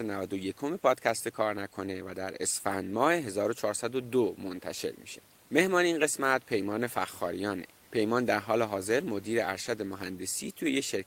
91 پادکست کار نکنه و در اسفند ماه 1402 منتشر میشه مهمان این قسمت پیمان فخاریانه پیمان در حال حاضر مدیر ارشد مهندسی توی یه شرکت